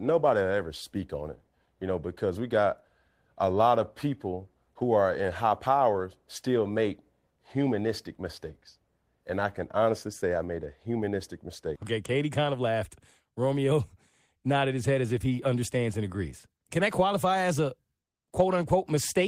nobody will ever speak on it, you know, because we got a lot of people who are in high powers still make humanistic mistakes. And I can honestly say I made a humanistic mistake. Okay, Katie kind of laughed. Romeo nodded his head as if he understands and agrees. Can that qualify as a quote unquote mistake?